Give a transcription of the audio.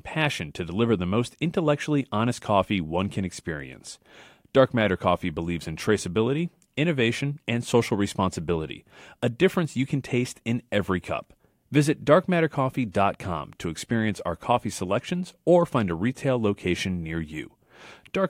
passion to deliver the most intellectually honest coffee one can experience. Dark Matter Coffee believes in traceability, innovation, and social responsibility, a difference you can taste in every cup. Visit darkmattercoffee.com to experience our coffee selections or find a retail location near you. Dark